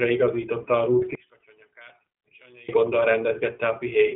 igazította a rút kiskacsa nyakát, és anyai gonddal rendezgette a pihéit.